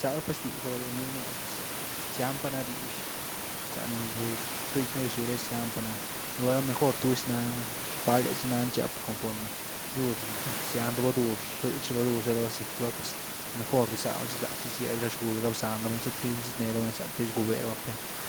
rchag pa xtyx raba rh ni va ni-ni rnya ah, zyan pa na dix za ni btëtch gaxlyw re’ah zyan pa nani, gulá a lo mejor tuzy nany, vale zy nani tchi aconforme, dur rack zyan raba, dur rïch raba dur zé raba zýt pues mejor rizába, tchi lat dyz zyed ra xgul ra bzán raba zëty diz ni syet neraba ni zaty ni rgube raba per